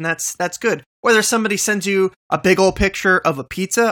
that's that's good. Whether somebody sends you a big old picture of a pizza,